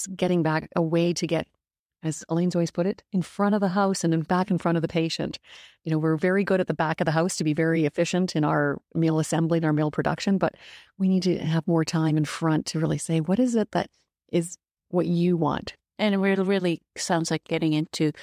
getting back a way to get as Elaine's always put it, in front of the house and in back in front of the patient. You know, we're very good at the back of the house to be very efficient in our meal assembly and our meal production, but we need to have more time in front to really say, what is it that is what you want? And it really sounds like getting into